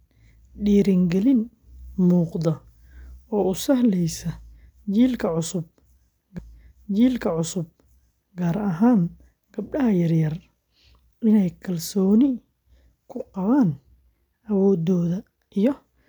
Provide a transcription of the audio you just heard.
dhiirigelin muuqata oo u sahlaysa jiilka cusub, gaar ahaan gabdhaha yaryar, inay kalsooni ku qabaan awooddooda iyo